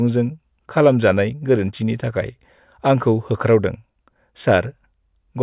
सुबुंजों खालामजानाय गोरोन्थिनि थाखाय आंखौ होख्रावदों, सार।